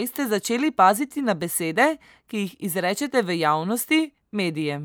ste začeli paziti na besede, ki jih izrečete v javnosti, medijem?